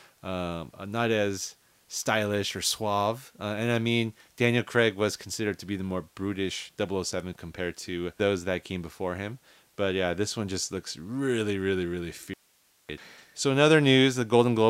Um, uh, not as stylish or suave. Uh, and I mean, Daniel Craig was considered to be the more brutish 007 compared to those that came before him. But yeah, this one just looks really, really, really fierce rugged. So, in other news, the Golden Globe